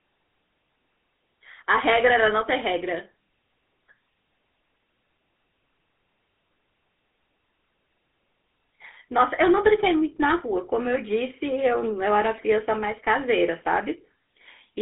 A regra era não ter regra. Nossa, eu não brinquei muito na rua. Como eu disse, eu, eu era uma criança mais caseira, sabe? E